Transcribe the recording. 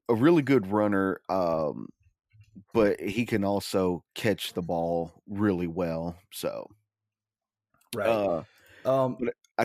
a really good runner. Um but he can also catch the ball really well. So, right. Uh, um, but I